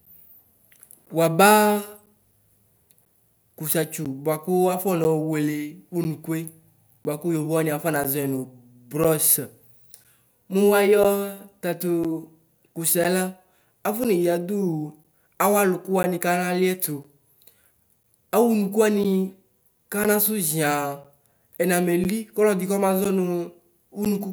Mʋaba kusatsu buaku afɔ no wele unukue buaku yovo wani afɔnazɔɛ nu brɔs mu wayɔ tatu kʋsɛ ka mɛ afɔneya dʋ wu awu aluku wani kana liɛtʋ awu unuku wanɩ kansu ɣɩaŋ ɛnɛ meli kɔlɔdi kɔmazɔ nu unuku